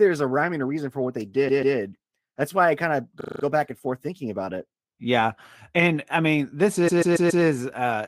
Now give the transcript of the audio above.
there's a rhyme and a reason for what they did. That's why I kind of go back and forth thinking about it. Yeah. And I mean, this is, uh,